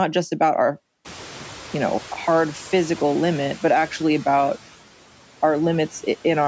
not just about our, you know, hard physical limit, but actually about our limits in